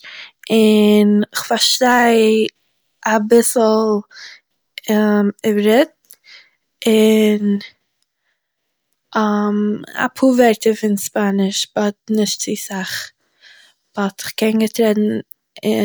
און איך פארשטיי אביסל עי- עברית, און א פאר ווערטער פון ספאניש באט נישט צו סאך. באט איך קען גוט רעדן און